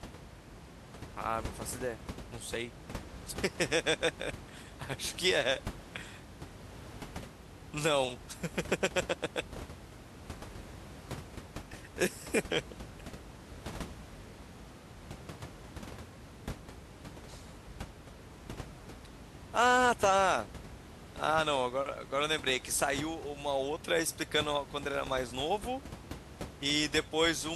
Ah, não faço ideia. Não sei. Acho que é. Não. Ah, tá. Ah, não, agora, agora eu lembrei que saiu uma outra explicando quando ele era mais novo E depois uma